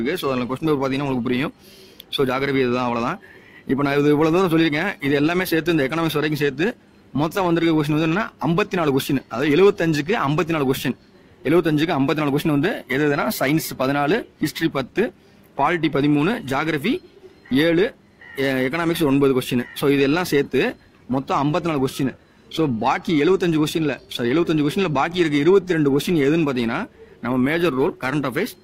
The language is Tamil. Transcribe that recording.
இருக்கு ஸோ அந்த கொஸ்டின் பார்த்தீங்கன்னா உங்களுக்கு புரியும் ஸோ ஜாகிரபி இதுதான் அவ்வளோதான் இப்போ நான் இது இவ்வளோ தூரம் சொல்லியிருக்கேன் இது எல்லாமே சேர்த்து இந்த எக்கனாமிக்ஸ் வரைக்கும் சேர்த்து மொத்தம் வந்திருக்க கொஸ்டின் வந்து என்னன்னா ஐம்பத்தி நாலு கொஸ்டின் அதாவது எழுபத்தஞ்சுக்கு ஐம்பத்தி நாலு கொஸ்டின் எழுபத்தஞ்சுக்கு ஐம்பத்தி நாலு கொஸ்டின் வந்து எது எதுனா சயின்ஸ் பதினாலு ஹிஸ்ட்ரி பத்து பாலிட்டி பதிமூணு ஜாகிரபி ஏழு எக்கனாமிக்ஸ் e-, ஒன்பது கொஸ்டின் ஸோ இதெல்லாம் சேர்த்து மொத்தம் ஐம்பத்தி நாலு கொஸ்டின் ஸோ பாக்கி எழுபத்தஞ்சு கொஸ்டினில் சாரி எழுபத்தஞ்சு கொஸ்டினில் பாக்கி இருக்குது இருபத்தி ரெண்டு கொஸ்டின் எதுன்னு பார்த்தீங்கன்னா நம்ம மேஜர் ரோல் கரண்ட் அஃபேர்ஸ்